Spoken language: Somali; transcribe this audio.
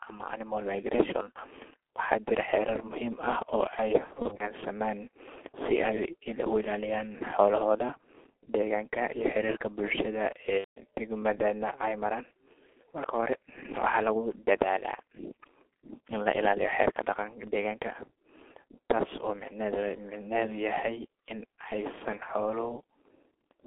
ama animal imagination waxaa jira xerar muhiim ah ee hogan saman si ee u ilaliyan xola daqatada ama ee sameyan ama animal imagination deganka xirirka bulshaada ee degmadan ee maran marka hore waxaa lagu dadhala in la ilaliyo xerka daqanka deganka tas oo micnahedhu yahay ee san xoluhu